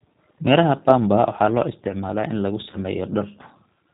Midhaha pamba waxaa loo isticmaalaa in lagu sameeyo dhar.